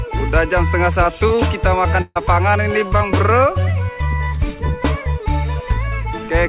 jam setengah satu kita makan di lapangan ini bang bro oke